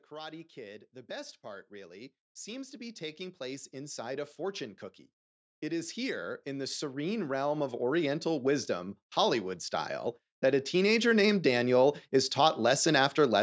Karate Kid, the best part really, seems to be taking place inside a fortune cookie. It is here, in the serene realm of Oriental wisdom, Hollywood style, that a teenager named Daniel is taught lesson after